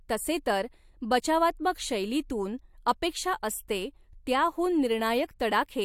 तसे तर, बचावात्मक शैलीतून अपेक्षा असते त्याहून निर्णायक तडाखे